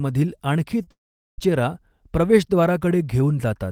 मधील आणखी स्टिचेरा प्रवेशद्वाराकडे घेऊन जातात.